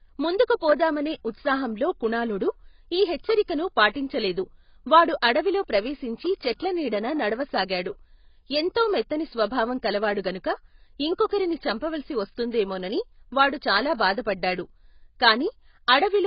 ముందుకు పోదామనే ఉత్సాహంలో కుణాళుడు, ఈ హెచ్చరికను పాటించలేదు, వాడు అడవిలో ప్రవేశించి చెట్ల నీడన నడవ సాగాడు, ఎంతో మెత్తని స్వభావం కలవాడు గనుక ఇంకొకరిని చంపవలిసి వస్తుందేమోనని వాడు చాలాభాధపడ్డాడు, కాని, అడవిలో